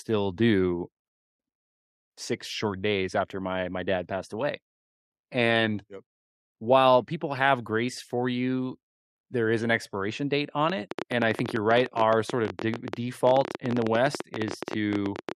still due six short days after my my dad passed away. And yep. while people have grace for you, there is an expiration date on it. And I think you're right. Our sort of de- default in the West is to